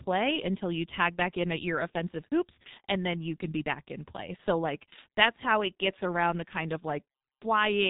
play until you tag back in at your offensive hoops, and then you can be back in play. So, like, that's how it gets around the kind of like flying,